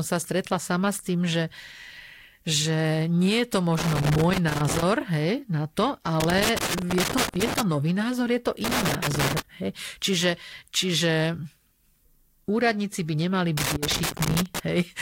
som sa stretla sama s tým, že že nie je to možno môj názor hej, na to, ale je to, je to nový názor, je to iný názor. Hej. Čiže, čiže úradníci by nemali byť ješitní, hej,